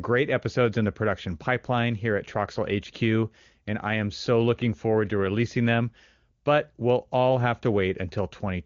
great episodes in the production pipeline here at Troxel HQ, and I am so looking forward to releasing them. But we'll all have to wait until